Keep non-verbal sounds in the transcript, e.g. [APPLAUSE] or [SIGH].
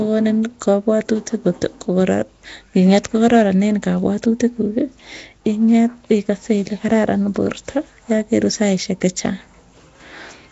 kokonin kapwatik, [HESITATION] nging'et ko kararanen kapwatutik kuuki ing'et ikase ile kararan porta yakeru saisyek chechang